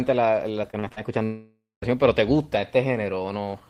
las que nos están escuchando contestación, pero ¿te gusta este género o no?